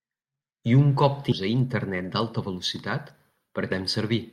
I un cop a Internet d'alta velocitat, per a farem servir?